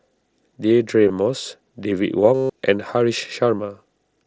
Deirdre Moss David Wong and Haresh Sharma